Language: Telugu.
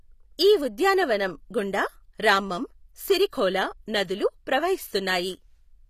ఈ ఉద్యానవనం గుండా రామ్మం, సిరిఖోలా నదులు ప్రవహిస్తున్నాయి.